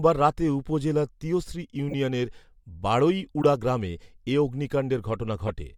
রাতে উপজেলার তিয়শ্রী ইউনিয়নের বাড়ৈউড়া গ্রামে এ অগ্নিকান্ডের ঘটনা ঘটে